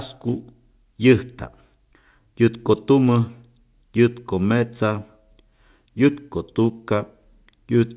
yäjta’ yätkotumä yätkometza yätkotuka’